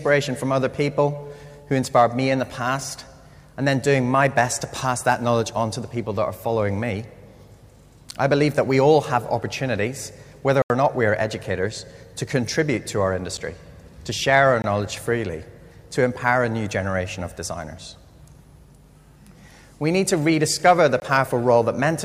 inspiration from other people who inspired me in the past, and then doing my best to pass that knowledge on to the people that are following me. I believe that we all have opportunities, whether or not we are educators, to contribute to our industry, to share our knowledge freely, to empower a new generation of designers. We need to rediscover the powerful role that mentors